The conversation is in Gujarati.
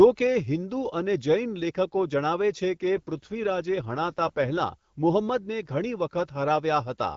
જો કે, હિંદુ અને જૈન લેખકો જણાવે છે કે પૃથ્વીરાજે હણાતા પહેલાં મુહમ્મદને ઘણી વખત હરાવ્યા હતા.